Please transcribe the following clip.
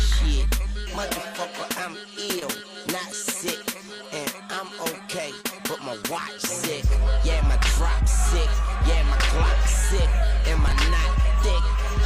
not sick, and I'm okay, but my watch sick. Yeah, my drop sick. Yeah, my Glock sick, and my knot thick.